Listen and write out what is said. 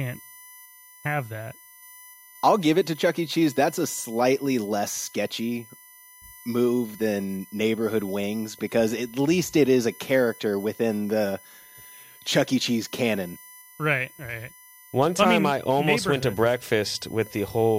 can't have that. I'll give it to Chuck E. Cheese. That's a slightly less sketchy move than neighborhood wings because at least it is a character within the Chuck E. Cheese canon. Right, right. One time I, mean, I almost went to breakfast with the whole